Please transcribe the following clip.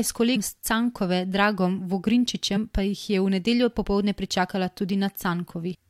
s kolegom s Cankove Dragom Vogrinčičem pa jih je v nedeljo popoldne pričakala tudi na Cankovi.